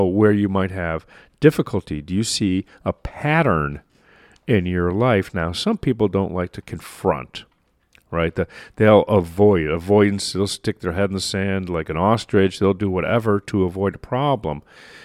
where you might have difficulty. Do you see a pattern in your life? Now, some people don't like to confront, right? The, they'll avoid avoidance. They'll stick their head in the sand like an ostrich. They'll do whatever to avoid a problem.